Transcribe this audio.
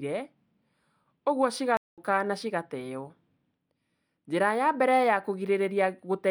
ũguo cigathũka na cigateo. Njĩra ya mbere ya kũgirĩrĩria gũte